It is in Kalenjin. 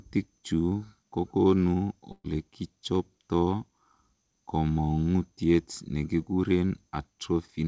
Tekutikchu kokonu olekichobto komong'utiet nekikuren atrophin